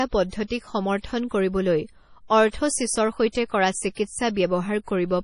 পদ্ধতিক সমৰ্থন কৰিবলৈ অৰ্থ'ছিছৰ সৈতে কৰা চিকিৎসা ব্যৱহাৰ কৰিব